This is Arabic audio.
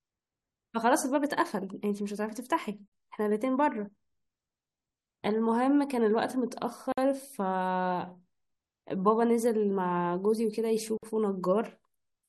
فخلاص الباب اتقفل انتي مش هتعرفي تفتحي احنا الاتنين بره المهم كان الوقت متأخر فبابا نزل مع جوزي وكده يشوفوا نجار